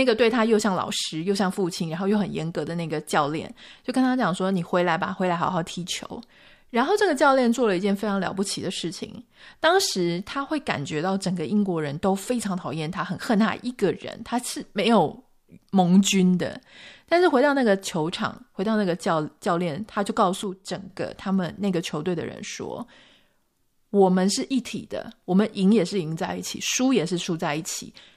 个对他又像老师又像父亲，然后又很严格的那个教练，就跟他讲说：“你回来吧，回来好好踢球。”然后这个教练做了一件非常了不起的事情。当时他会感觉到整个英国人都非常讨厌他，很恨他一个人。他是没有盟军的，但是回到那个球场，回到那个教教练，他就告诉整个他们那个球队的人说：“我们是一体的，我们赢也是赢在一起，输也是输在一起。”